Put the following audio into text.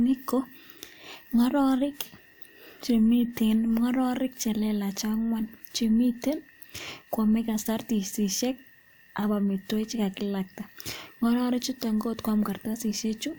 ko, ng'ororek che miten, ng'ororek che lelach ang'wan chemiten koame kartasishek ak amitwogik che kagilakta. Ng'ororechuto ko angot koam karatsisheju